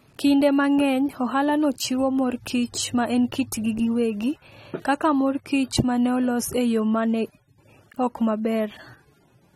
Kinde mang'eny, ohalano chiwo mor kich ma en kitgi giwegi, kaka mor kich ma ne olos e yo ma ne ok maber